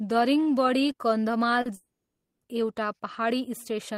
दरिङबडी कन्धमाल एउटा पाहाडी स्टेसन